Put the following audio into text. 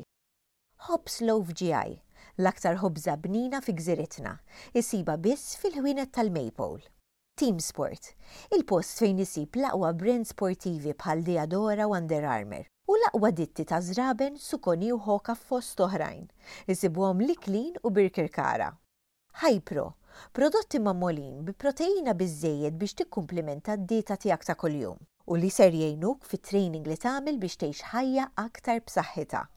Hobbs Loaf GI, l-aktar hobza bnina fi gżiritna, isiba biss fil-ħwienet tal-Maple. Team Sport, il-post fejn isib l'aqwa brand sportivi bħal Diadora u Under Armour u laqwa ditti ta' zraben, sukoni u hoka fost oħrajn, isibuhom liklin u birker kara. Hypro, prodotti mammolin bi proteina bizzejed biex tikkumplimenta d-dieta tiegħek ta' kuljum u li ser jgħinuk fit training li tagħmel biex tgħix ħajja aktar b'saħħitha.